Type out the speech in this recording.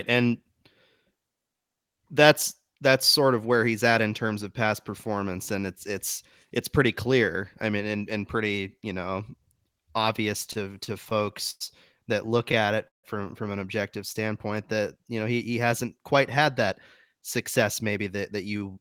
And that's that's sort of where he's at in terms of past performance and it's it's it's pretty clear. I mean and and pretty, you know, obvious to to folks that look at it from from an objective standpoint that, you know, he he hasn't quite had that success maybe that that you,